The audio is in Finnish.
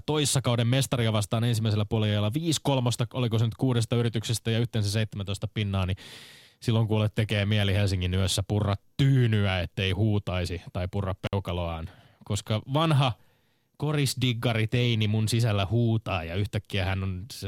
toissakauden mestaria vastaan ensimmäisellä puolella 5 kolmosta, oliko se nyt kuudesta yrityksestä ja yhteensä 17 pinnaa, niin Silloin kuule tekee mieli Helsingin yössä purra tyynyä, ettei huutaisi tai purra peukaloaan, koska vanha korisdiggariteini mun sisällä huutaa ja yhtäkkiä hän on, se,